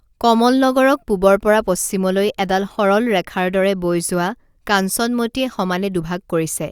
কমল নগৰক পূবৰপৰা পশ্চিমলৈ এডাল সৰলৰেখাৰ দৰে বৈ যোৱা কাঞ্চনমতীয়ে সমানে দুভাগ কৰিছে